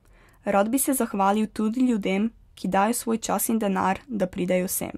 Rad bi se zahvalil tudi ljudem, ki dajo svoj čas in denar, da pridejo sem.